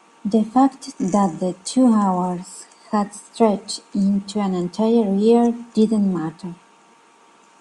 the fact that the two hours had stretched into an entire year didn't matter.